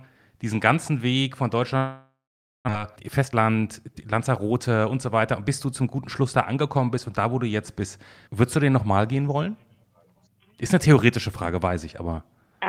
diesen ganzen Weg von Deutschland über Festland, Lanzarote und so weiter, bis du zum guten Schluss da angekommen bist und da, wo du jetzt bist, würdest du den nochmal gehen wollen? Ist eine theoretische Frage, weiß ich, aber.